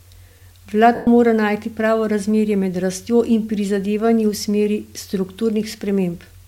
Vlada mora najti pravo razmerje med rastjo in prizadevanji v smeri strukturnih sprememb.